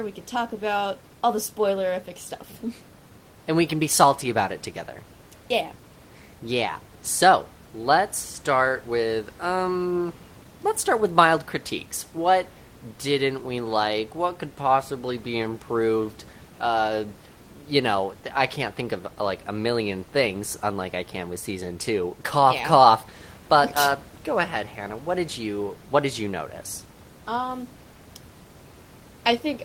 we could talk about all the spoilerific stuff. and we can be salty about it together. Yeah. Yeah. So, let's start with um let's start with mild critiques. What didn't we like? What could possibly be improved? Uh you know, I can't think of like a million things, unlike I can with season two. Cough, yeah. cough. But uh, go ahead, Hannah. What did you What did you notice? Um, I think,